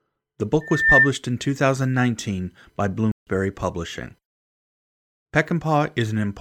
The book was published in 2019 by Bloomsbury Publishing. Peckinpah is an